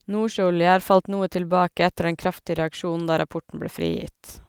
Nordsjø-olje har falt noe tilbake etter den kraftige reaksjonen da rapporten ble frigitt.